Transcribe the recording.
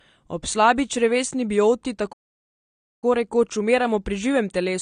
Ob slabi črevesni bioti tako rekoč umiramo pri živem telesu!